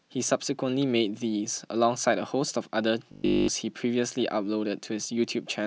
he subsequently made these alongside a host of other videos he previously uploaded to his YouTube